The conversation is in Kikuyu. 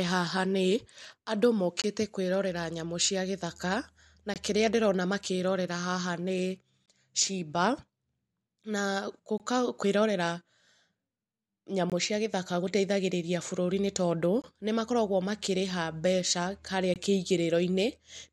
haha nĩ, andũ mokĩte kũĩrorera nyamũ cia gĩthaka na kĩrĩa ndĩrona makĩrorera haha nĩ cimba. Na gũka kũĩrorera nyamũ cia gĩthaka gũteithagĩrĩragia bũrũri nĩtondũ nĩmakoragũo makĩrĩha mbeca harĩa kĩingĩrĩro-inĩ